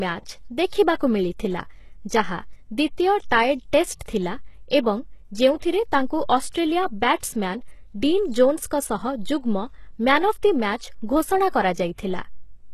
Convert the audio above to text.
Match ଦେଖିବାକୁ ମିଳିଥିଲା, ଯାହା ଦ୍ୱିତୀୟ ଟାଏଡ୍‌ ଟେଷ୍ଟ ଥିଲା ଏବଂ ଯେଉଁଥିରେ ତାଙ୍କୁ ଅଷ୍ଟ୍ରେଲିଆ ବ୍ୟାଟ୍ସମ୍ୟାନ୍ ଡିନ୍ ଜୋନ୍ସଙ୍କ ସହ ଯୁଗ୍ମ ମ୍ୟାନ୍ ଅଫ୍ ଦି ମ୍ୟାଚ୍ ଘୋଷଣା କରାଯାଇଥିଲା ।